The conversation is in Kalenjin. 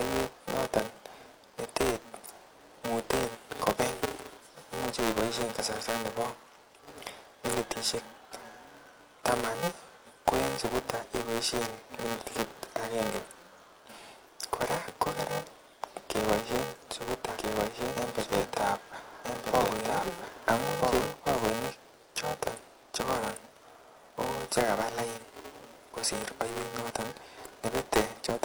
aiywet noton nemuten kobeng Imuch iboisien minitisiek Taman ko en sukuta iboisien minitit agenge kora ko Kararan keboisien sukuta en betet ab bakoinik amun icheru bakoinik choto Che kororon ako Chekaba lain kosir aiywet nebete choton